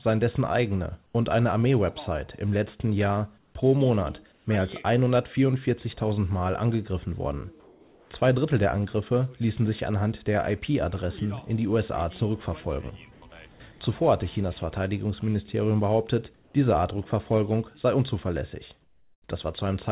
seien dessen eigene und eine Armee-Website im letzten Jahr pro Monat mehr als 144.000 Mal angegriffen worden. Zwei Drittel der Angriffe ließen sich anhand der IP-Adressen in die USA zurückverfolgen. Zuvor hatte Chinas Verteidigungsministerium behauptet, diese Art Rückverfolgung sei unzuverlässig. Das war zu einem